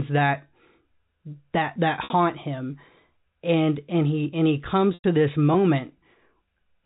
that that that haunt him and and he and he comes to this moment